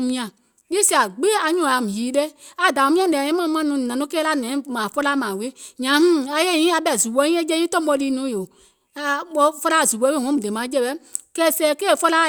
jei tòmo lii, kɛ̀ sèè kèè felaaȧ